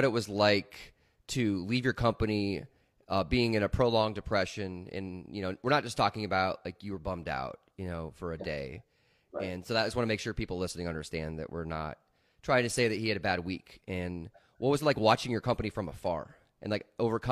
it was like to leave your company, uh, being in a prolonged depression, and you know we're not just talking about like you were bummed out, you know, for a day, right. and so that I just want to make sure people listening understand that we're not trying to say that he had a bad week. And what was it like watching your company from afar and like overcoming